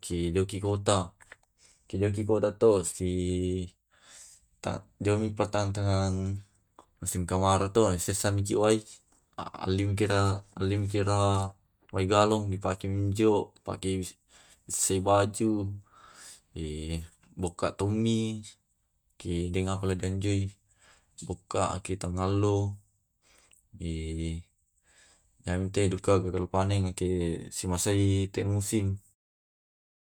ake jo ki kota. Ke jo ki kota to si jomi pa tangtangan musim kemarau to nasessa niki wae. Allimki ra allimaki ra wae galong dipake min jo paki bissai baju, bokka tommi, bokkai tongallo ente duka gagal panen simasai te musim